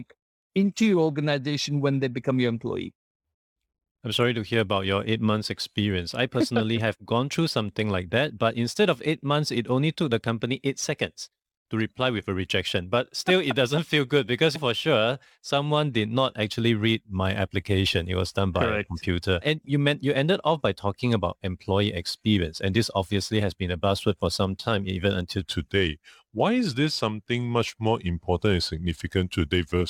into your organization when they become your employee. I'm sorry to hear about your eight months experience. I personally have gone through something like that, but instead of eight months, it only took the company eight seconds to reply with a rejection. But still, it doesn't feel good because for sure, someone did not actually read my application. It was done by Correct. a computer. And you meant you ended off by talking about employee experience, and this obviously has been a buzzword for some time, even until today. Why is this something much more important and significant today